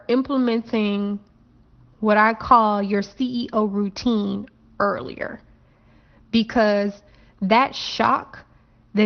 implementing what I call your CEO routine earlier because that shock